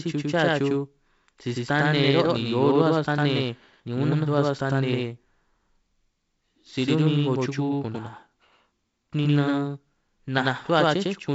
síj chuj châ chuj si stane rô' ni hìo ruhuâ stane ni unânj ruhuâ stane, si rû'min 'ngo chuku kù'nàj ninan naj ruhuâ aché chuku